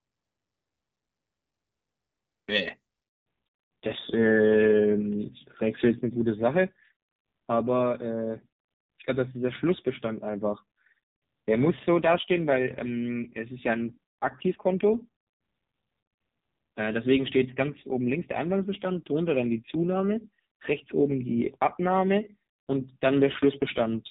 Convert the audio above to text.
Nee. Das ähm, fragst du jetzt eine gute Sache. Aber äh, ich glaube, das ist der Schlussbestand einfach. Der muss so dastehen, weil ähm, es ist ja ein Aktivkonto. Äh, deswegen steht ganz oben links der Anfangsbestand, drunter dann die Zunahme, rechts oben die Abnahme und dann der Schlussbestand